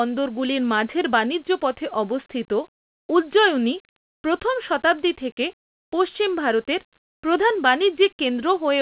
বন্দরগুলির মাঝের বাণিজ্য পথে অবস্থিত উজ্জয়িনী প্রথম শতাব্দী থেকে পশ্চিম ভারতের প্রধান বাণিজ্যিক কেন্দ্র হয়ে